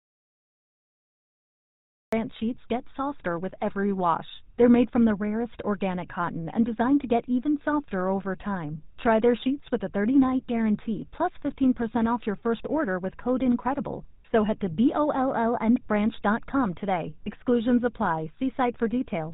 Branch sheets get softer with every wash. They're made from the rarest organic cotton and designed to get even softer over time. Try their sheets with a 30-night guarantee plus 15% off your first order with code INCREDIBLE. So head to bollandbranch.com today. Exclusions apply. See site for details.